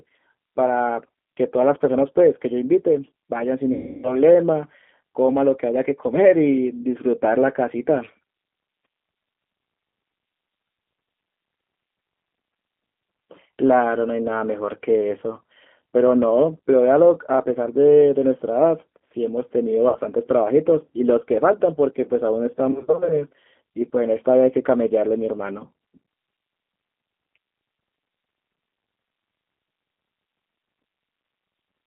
para que todas las personas pues que yo invite vayan sin problema, coman lo que haya que comer y disfrutar la casita. Claro, no hay nada mejor que eso. Pero no, pero véalo, a pesar de, de nuestra edad, sí hemos tenido bastantes trabajitos y los que faltan porque pues aún estamos jóvenes y pues en esta vida hay que camellarle, mi hermano.